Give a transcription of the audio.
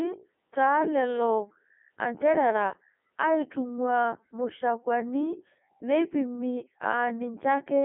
taa lelo anterera aaitung'waa mushakwani neipimi aa ninche ake